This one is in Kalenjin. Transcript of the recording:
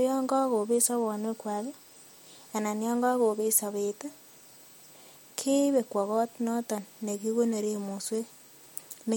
yon kogobet sobonwek kwak anan yon kagobet sobet keibe kwo kot noton ne kigonoren muswek, ne